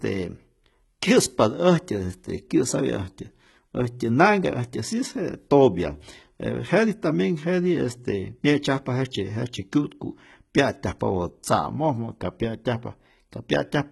este kyä'spatä äjtyä este kyä'sapya äjtyä äjtyä nanhka äjtyä sis, jete topya, pero jetij tambien jetij este myetzyajpa jejtzye jejtzye kyu'tku' pya'tyajpapä tza'mojmä, ka pya'tyajpa ka pya'tyajpa